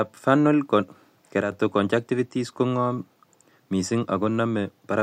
Vernal keratoconjunctivitis ko ng'om nmising' ako namei